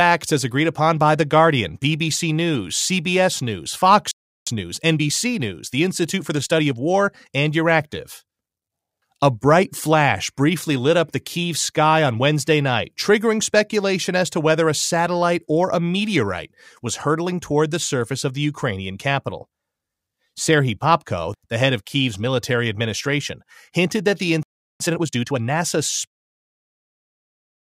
facts as agreed upon by The Guardian, BBC News, CBS News, Fox News, NBC News, the Institute for the Study of War, and Euractiv. A bright flash briefly lit up the Kiev sky on Wednesday night, triggering speculation as to whether a satellite or a meteorite was hurtling toward the surface of the Ukrainian capital. Serhiy Popko, the head of Kiev's military administration, hinted that the incident was due to a NASA space satellite dropping to Earth.